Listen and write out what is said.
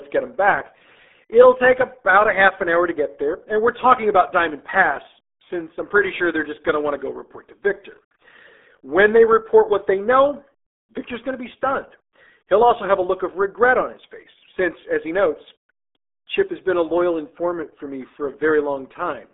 get them back. It'll take about a half an hour to get there, and we're talking about Diamond Pass since I'm pretty sure they're just going to want to go report to Victor. When they report what they know, Victor's going to be stunned. He'll also have a look of regret on his face, since, as he notes, Chip has been a loyal informant for me for a very long time.